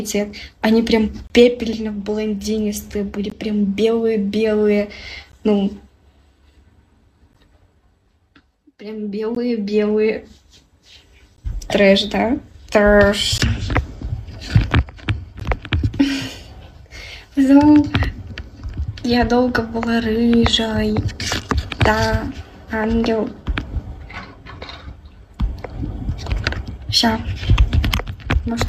цвет. Они прям пепельно-блондинистые были, прям белые-белые. Ну, прям белые-белые. Трэш, да? Трэш. Ну, я долго была рыжей. Да, ангел. Все. Может,